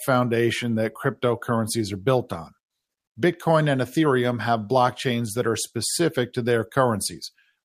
foundation that cryptocurrencies are built on. Bitcoin and Ethereum have blockchains that are specific to their currencies,